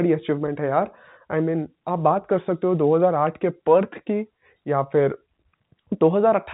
बड़ी अचीवमेंट है यार आई I मीन mean, आप बात कर सकते हो 2008 के पर्थ की या फिर 2018